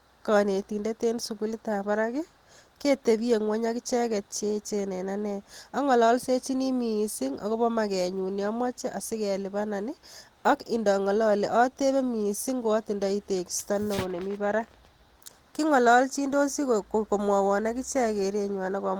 akonetindet en sukulitab barak ketebye ngweny akicheket cheechen en anee ang'ololsechin mising akopo makenyun neamoche sikelipanan ak ndong'olole atepee mising ko atindoi tekisto neo nemi barak, king'ololchindosi komwowon akichek kerenywa ako